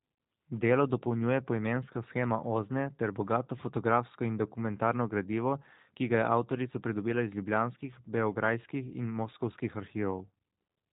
Delo dopolnjuje poimenska shema Ozne ter bogato fotografsko in dokumentarno gradivo, ki ga je avtorica pridobila iz ljubljanskih, beograjskih in moskovskih arhivov.